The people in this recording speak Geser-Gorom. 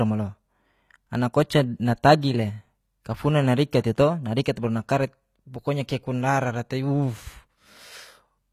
malo anak oca na tagi le kafuna narikat i' to, narikat bar nakarat pokoknya kekun rara' tei huuufftt